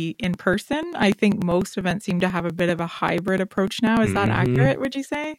in person. I think most events seem to have a bit of a hybrid approach now. Is that mm-hmm. accurate, would you say?